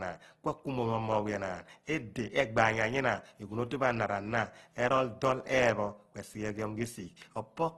kua kuumuum bo omoogh weh enaan pidi egbaayan nyina eghun otu pho ana rana ke tool dool eepho bin ekiom risigh opo